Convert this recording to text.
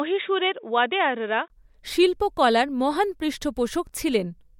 মহীশূরের ওয়াদেয়াররা শিল্পকলার মহান পৃষ্ঠপোষক ছিলেন।